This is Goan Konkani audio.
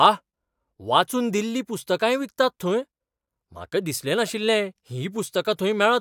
वाचून दिल्लीं पुस्तकांय विकतात थंय? म्हाका दिसलें नाशिल्लें हींय पुस्तकां थंय मेळत